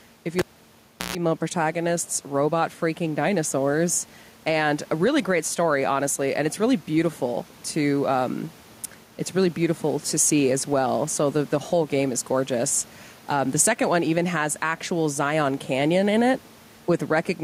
If you female protagonists, robot freaking dinosaurs, and a really great story, honestly, and it's really beautiful to um, It's really beautiful to see as well. So the the whole game is gorgeous. Um, the second one even has actual Zion Canyon in it with